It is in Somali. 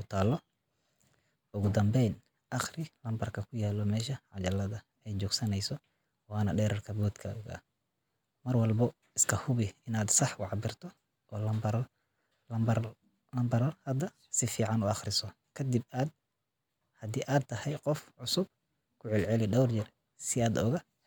taallo. Ugu dambayn, akhri lambarka ku yaalla meesha cajaladda ay joogsaneyso, waana dhererka boodhkaaga. Mar walba iska hubi inaad sax u cabbirto oo lambarrada si fiican u akhriso. Haddii aad tahay qof cusub, ku celceli dhowr jeer si aad uga